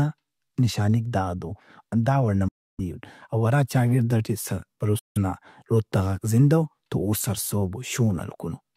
نشانیک داد او۔ ہنداوڑ نن اُن۔ او ہرا چاگڑد ئٹے سہ- بھروسہ نا روتغاک زندہ او تو او سرسہبو، شون ہلوکون او۔